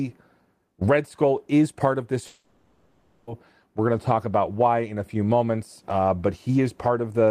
Red Skull is part of this We're going to talk about why in a few moments, uh, but he is part of the,